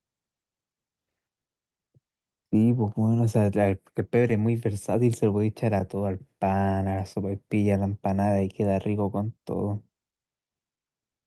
Sí, pues bueno, o sea, la- el pebre es muy versátil, se lo puede echar a todo, al pan, a la sopaipilla, a la empanada y queda rico con todo.